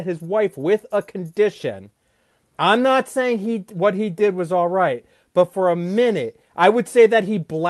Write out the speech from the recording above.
his wife with a condition. I'm not saying he what he did was all right, but for a minute, I would say that he blacked